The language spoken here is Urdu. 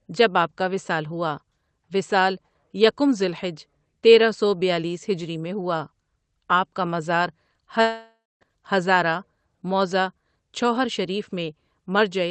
جب آپ کا وصال ہوا وصال یکم ذی الحج تیرہ سو بیالیس ہجری میں ہوا آپ کا مزار ،ہزاره موضع چھوہر شریف میں مرجع